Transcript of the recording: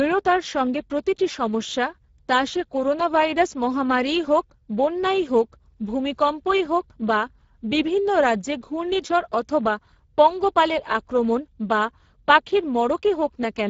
দৃঢ়তার সঙ্গে প্রতিটি সমস্যা, তা সে করোনা ভাইরাস মহামারীই হোক, বন্যাই হোক, ভূকম্পই হোক বা বিভিন্ন রাজ্যে ঘূর্নিঝড় অথবা পঙ্গপালের আক্রমণ বা পাখির মড়কই হোক না কেন,